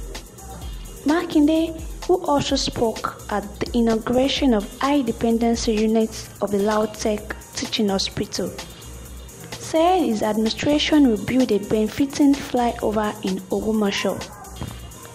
Makinde, who also spoke at the inauguration of high dependency units of the Lautech Teaching Hospital, said his administration will build a benefiting flyover in Ogbomosho